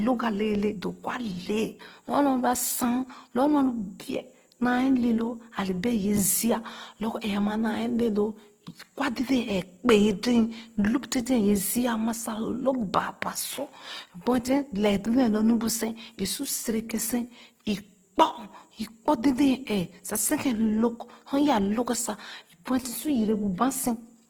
lōg ga lɛɛ lɛɛ doo kɔr a lɛɛ lorgor nu a lua a sa en lorgor nu a lu bieh naa le loo a le bee yɛ zia lorgor ɛeh ama na ee le loo i kwa dèdén ɛɛh kpee-dɛɛn lōp dèdèn ye zia ama sa loo lōg baa baa sor bueten lɛɛ dèdèn lo nu bu sen i su seg kèn lōg su yaa lõg ga sa i bueten su yɛrɛ bu bani sèn